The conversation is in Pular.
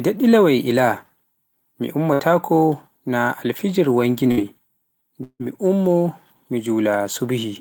daɗɗilaawai ila, mi ummata ko na alfijir wanngoy nden mi ummo mi jula subhi.